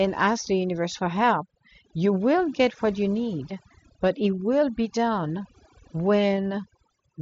and ask the universe for help, you will get what you need, but it will be done when